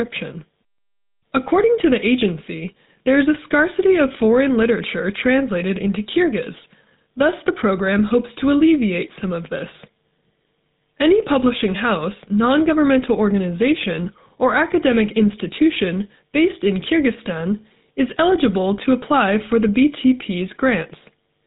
description. According to the agency, there is a scarcity of foreign literature translated into Kyrgyz, thus, the program hopes to alleviate some of this. Any publishing house, non governmental organization, or academic institution based in Kyrgyzstan is eligible to apply for the BTP's grants.